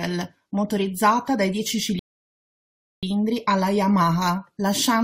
motorizzata dai dieci cilindri della Yamaha, lasciando